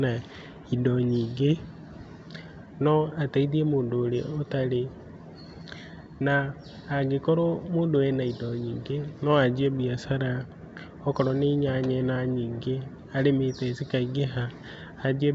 ena indo nyingĩ, no ateithie mũndũ ũrĩa ũtarĩ, na angĩkorwo mũndũ ena indo nyingĩ no anjie mbiacara. Okorwo nĩ nyanya ena nyingĩ arĩmĩte cikaingĩha, anjie